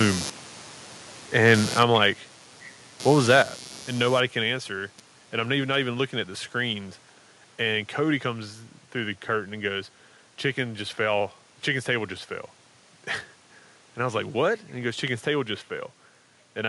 boom, and I'm like, "What was that?" And nobody can answer, and I'm not even not even looking at the screens. And Cody comes through the curtain and goes, "Chicken just fell. Chicken's table just fell." and I was like, "What?" And he goes, "Chicken's table just fell." and I